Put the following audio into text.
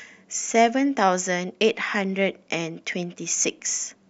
seven thousand eight hundred and twenty sixth